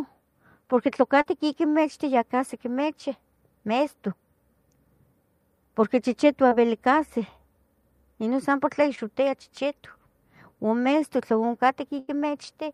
porque tla catqui quiquimichi yeh cahsi quimichih mestu, porque chichitu amo bili cahsi ino san por tlaixohtia chichitu, ua mestu tla catqui quiquimichti,